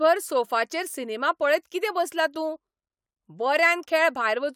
सोफाचेर cinema पळयत कितें बसला तूं? बऱ्यान खेळ भायर